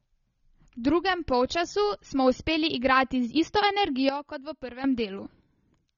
V drugem polčasu smo uspeli igrati z isto energijo kot v prvem delu.